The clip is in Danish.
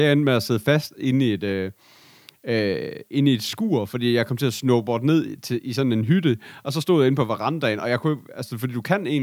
jeg endte med at sidde fast inde i et, øh, øh, ind i et skur, fordi jeg kom til at snowboard ned til, i sådan en hytte, og så stod jeg inde på verandaen, og jeg kunne, altså, fordi du kan egentlig